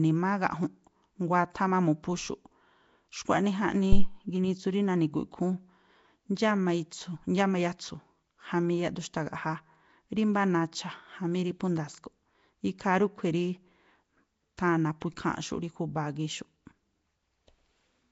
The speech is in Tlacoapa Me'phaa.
má gaꞌju̱nꞌ, nguáthá má mu̱phúxu̱ꞌ, xkua̱ꞌnii jaꞌnii ginitsu rí na̱ni̱gu̱ꞌ ikhúún. Ndxáma itsu̱, ndxáma yatsu̱ jamí yaꞌdu xtagaꞌjáá, rí mbá nacha̱ jamí rí phú ndasko̱ꞌ. Ikhaa rúꞌkhui̱ rí tháa̱n naphú ikháa̱nꞌxu̱ꞌ rí júba̱a gii̱ xúꞌ.